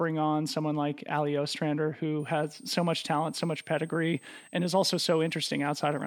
bring on someone like Allie Ostrander who has so much talent, so much pedigree, and is also so interesting outside of